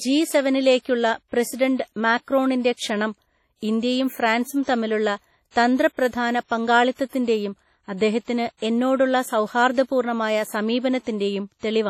G സെവെനിലേക്കുള്ള president മാക്രോണിന്റെ ക്ഷണം ഇന്ത്യയും ഫ്രാന്‍സും തമ്മിലുള്ള തന്ത്രപ്രധാന പങ്കാളിത്തത്തിന്റെയുംഅദ്ദേഹത്തിന് എന്നോടുള്ള സൗഹാര്‍ദ്ദപൂര്‍ണ്ണമായ സമീപനത്തിന്റെയും തെളിവാണ്.